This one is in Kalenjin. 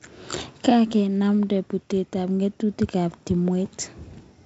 Kakenamndae putet ap ng'atutik ap timwek